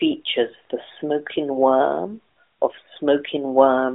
features the Smokin' Worm of Smokin' Worm